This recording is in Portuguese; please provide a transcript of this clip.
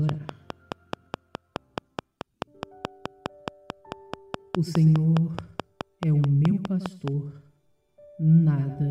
orar. O Senhor é o meu pastor, nada